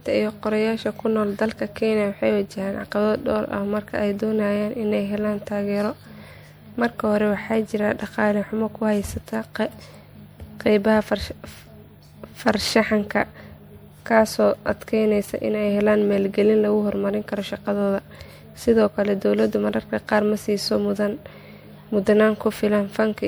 iyo qoraayaasha ku nool dalka kenya waxay wajahaan caqabado dhowr ah marka ay doonayaan inay helaan taageero. Marka hore waxaa jirta dhaqaale xumo ku haysa qaybaha farshaxanka taasoo adkeynaysa in la helo maalgelin lagu horumariyo shaqadooda. Sidoo kale dowladdu mararka qaar ma siiso mudnaan ku filan fanka